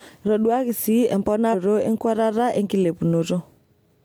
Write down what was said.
Etoduaki sii emponaroto enkuatata enkilepunoto.